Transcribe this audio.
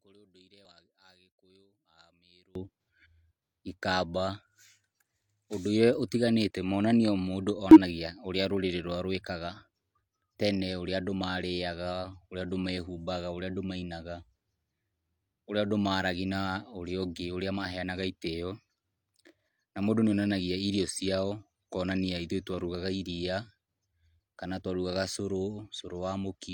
nĩkũrĩ ũndũire agĩkũyũ, amĩrũ, ikamba ,ũndũire ũtiganĩte monanio mũndũ monanagia urĩa rũrĩrĩ rwao rwekaga tene , ũrĩa marĩaga, ũrĩa andũ mehubaga, ũrĩa andũ mainaga , ũrĩa andũ maragia na ũria ũngĩ, ũrĩa maheanga itĩo , na mũndũ nĩ onanagia irio ciao, ũkonanania ithuĩ twarugaga iria, kana twarũgaga cũrũ, cũrũ wa mũkio,